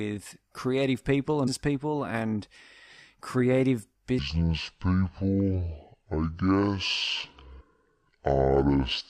with creative people and business people and creative business people, I guess, artists,